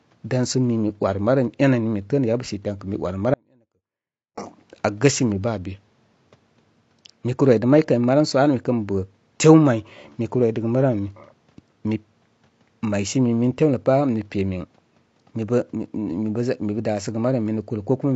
Dansə mi mi ‘warma dam énə. Ni mi təə nə yabə site an kə mi war marəm gam aa gəsə mə bə aa be. Mikə rwidə mari kay marəm sə na mikən bə tew may mikə rwidəgə marəm ami mi may simi mi, min temlə pá ən min kpi nə mibə dasəgə marəm minə kulə, ko kuma